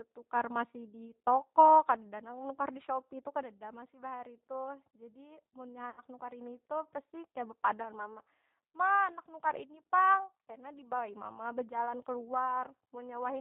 betetukar masih di toko. Kadeda nang menukar di shopee tu kadeda masih bahari tuh. Jadi, munya handak nukar ini itu pasti kaya bepada lawan mama. Ma handak nukar ini pang! Kena dibawai mama bejalan keluar. Munnya wahini